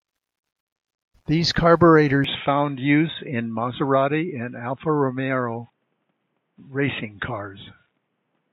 These carburetors found use in Maserati and Alfa Romeo racing cars.